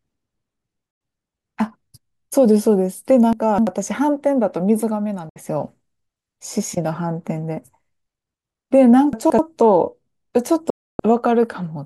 あ、そうです、そうです。で、なんか私、斑点だと水亀なんすよ。獅子の斑点で。で、なんかちょっと、ちょっとわかるかも